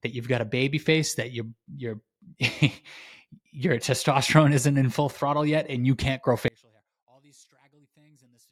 that you've got a baby face, that your your your testosterone isn't in full throttle yet, and you can't grow facial hair. All these straggly things and this